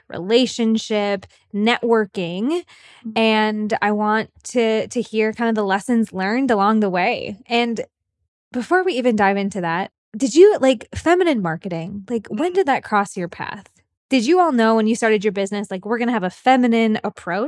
relationship networking mm-hmm. and i want to to hear kind of the lessons learned along the way and before we even dive into that, did you like feminine marketing? Like, when mm-hmm. did that cross your path? Did you all know when you started your business, like, we're going to have a feminine approach?